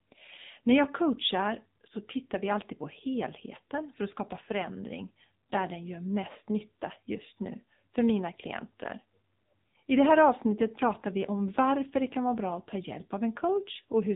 När jag coachar så tittar vi alltid på helheten för att skapa förändring där den gör mest nytta just nu för mina klienter. I det här avsnittet pratar vi om varför det kan vara bra att ta hjälp av en coach och hur